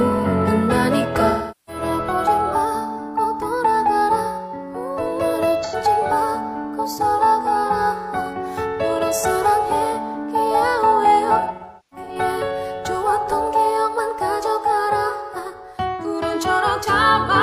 우는나니까 돌아보지 말고 돌아가라 나을 찾지 마고 살아가라 너란 사랑